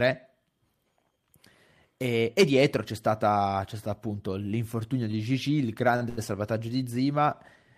e, e dietro c'è, stata, c'è stato appunto l'infortunio di Gigi, il grande salvataggio di Zima,